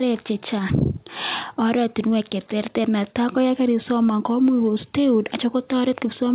oreet chechang',oratunuek cheterter ,netai ko yan karisoman komuch kosteun ak kotya kotoret kipsomaniat